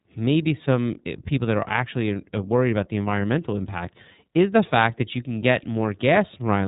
maybe some eh, people that are actually eh, worried about the environmental impact is the fact that you can get more gas mileage,